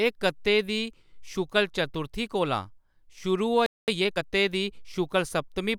एह्‌‌ कत्ते दी शुक्ल चतुर्थी कोला शुरू होइयै कत्ते दी शुक्ल सप्तमी